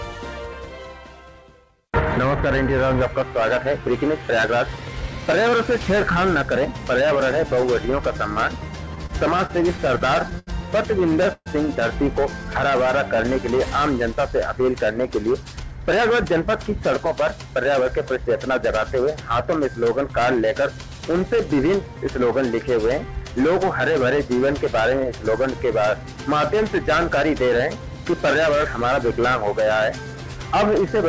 नमस्कार इंडिया में आपका स्वागत है ब्रेकिंग प्रयागराज पर्यावरण से छेड़खान न करें पर्यावरण है बहुवटियों का सम्मान समाज सेवी सरदार पतविंदर सिंह धरती को हरा भरा करने के लिए आम जनता से अपील करने के लिए प्रयागराज जनपद की सड़कों पर पर्यावरण के प्रति चेतना जगाते हुए हाथों में स्लोगन कार्ड लेकर उनसे विभिन्न स्लोगन लिखे हुए हैं लोग हरे भरे जीवन के बारे में स्लोगन के माध्यम से जानकारी दे रहे हैं कि पर्यावरण हमारा विकलांग हो गया है अब इसे